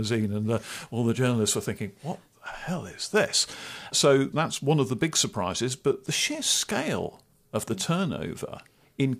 limousine, and the, uh, all the journalists were thinking, what the hell is this? So, that's one of the big surprises. But the sheer scale of the turnover in